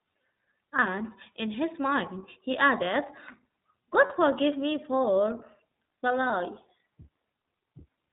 And in his mind he added: "God forgive me for the lie."